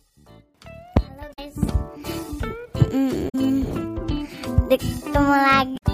guys. ketemu lagi